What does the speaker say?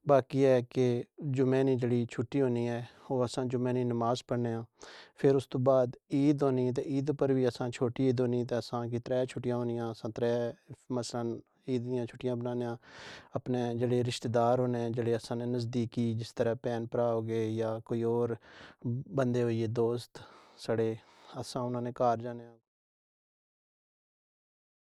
باقی اے کہ جمعہ نی جیڑی چھٹی ہونی اے او اساں جمعہ نی نماز پڑھنے آں, فر اُس توں بعد عید ہونی تہ عید اپر وی اساں چھوٹی عید ہونی تہ اساں کی ۳ چھٹیاں ہونیاں اساں ۳ مثلاً عید نیاں چھٹیاں بنانے آں اپنے جیڑے رشتے دار ہونے جیڑے اساں نے نزدیکی جس طرح پہن پرا ہو گئے یا کوئی اور بندے ہوئی گئے دوست ساڑے اساں اناں نے گھار جانے آں کوئی کھانے شانے کھانے آں فر او ساڈے